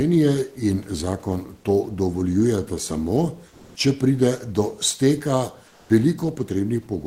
Slovenije in zakon to dovoljujeta samo, če pride do steka veliko potrebnih